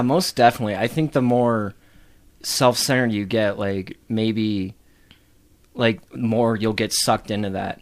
most definitely i think the more self-centered you get like maybe like more you'll get sucked into that